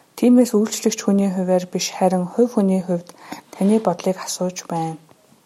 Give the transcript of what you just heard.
Тиймээс үйлчлэгч хүний хувиар биш харин хувь хүний хувьд таны бодлыг асууж байна.